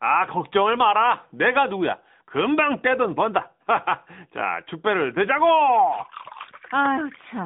아 걱정을 마라. 내가 누구야. 금방 떼돈 번다. 자축배를 드자고. 아유